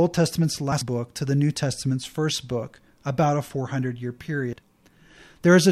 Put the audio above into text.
Old Testament's last book to the New Testament's first book, about a 400 year period. There is a